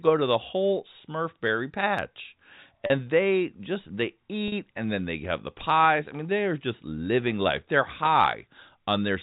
go to the whole Smurfberry patch. And they just, they eat and then they have the pies. I mean, they are just living life. They're high on their